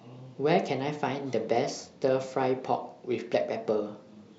Where Can I Find The Best Stir Fry Pork with Black Pepper